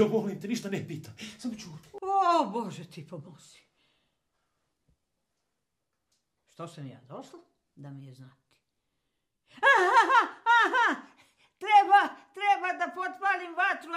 molim te, ništa ne pita. Samo čuti. O, Bože, ti pomozi. Što sam ja došla? Da mi je znati. Aha, aha, treba, treba da potpalim vatru,